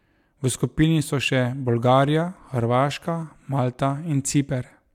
V skupini so še Bolgarija, Hrvaška, Malta in Ciper.